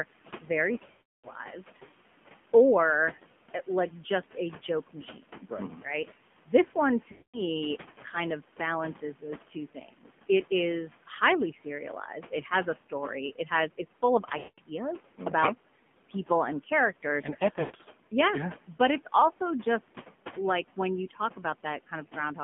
very serialized, or eh, like just a joke machine. Right. Mm-hmm. Right. This one to me kind of balances those two things. It is highly serialized. It has a story. It has it's full of ideas mm-hmm. about people and characters and ethics. Yeah, yeah. But it's also just like when you talk about that kind of groundhog